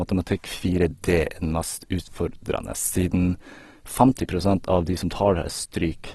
Matematikk 4D er den mest utfordrende, siden femti prosent av de som tar det, stryker.